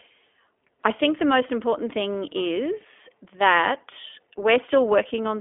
I think the most important thing is that we're still working on